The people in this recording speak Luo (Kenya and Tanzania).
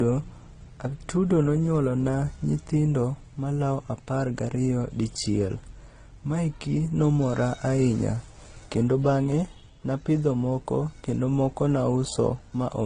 atudo nonyuolona nyithindo malawo apar gariyo dichiel. Ma eki nomora ahinya, kendo bang'e napidho moko kendo moko nauso ma